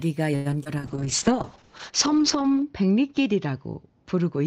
다리가 연결하고 있어 섬섬 백리길이라고 부르고